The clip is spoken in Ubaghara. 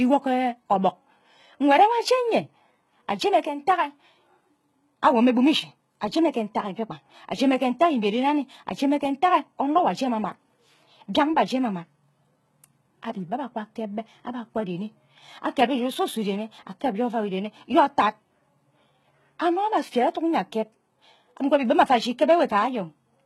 ke obok nkwed ewe aje nyen aje mme ke ntaga awo mme ibum ishi aje mme ke ntak mbiakpan aje mme ke ntak imie renainin aje mme ke ntaki anno nwo aje ememad ke mbian mbe aje eme mad abi be aman kwa kob mme aba akwa arene akeb aye uso use dren akeb ayo avai iren ayo atud anno ew afed eduk enye akeb nwo akpe be mme ava je ikebe ewa ka je